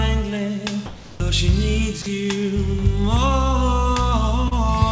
kindly, though she needs you more